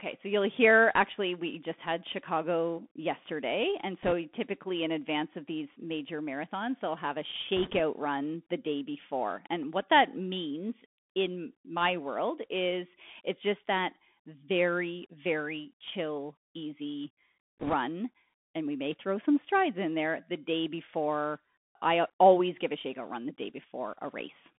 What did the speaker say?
Okay. So you'll hear actually, we just had Chicago yesterday. And so typically, in advance of these major marathons, they'll have a shakeout run the day before. And what that means in my world is it's just that very, very chill, easy run. And we may throw some strides in there the day before. I always give a shakeout run the day before a race.